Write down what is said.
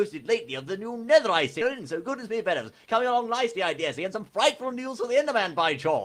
posted lately of the new nether I say, they're in, so goodness me, fellows. Coming along nicely, I dare say, and some frightful news for the Enderman, by George.